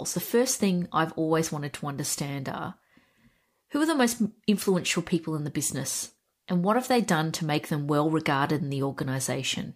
the first thing I've always wanted to understand are who are the most influential people in the business and what have they done to make them well regarded in the organisation?